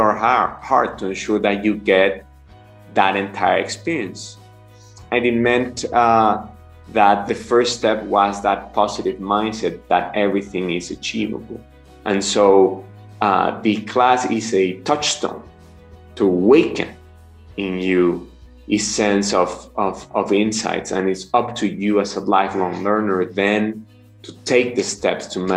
our heart, heart to ensure that you get that entire experience and it meant uh, that the first step was that positive mindset that everything is achievable and so uh, the class is a touchstone to awaken in you a sense of, of, of insights and it's up to you as a lifelong learner then to take the steps to